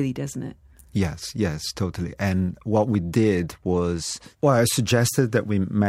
doesn't it? Yes, yes, totally. And what we did was, well, I suggested that we met